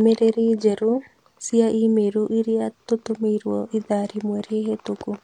ndũmĩrĩri njerũ cia i-mīrū iria tũtũmĩirũo ithaa rĩmwe rĩhitũku